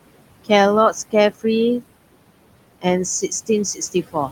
Kellogg's Carefree and sixteen sixty four